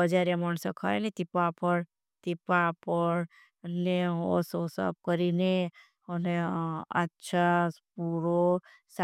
बजारी अमुट। से खाने ती पापड ती पापड ने ऐसो सब। करेने अच्छा पूरो